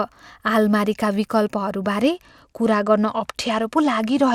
आलमारीका विकल्पहरू बारे कुरा गर्न अफ्ठ्यारो पो लागिरहेको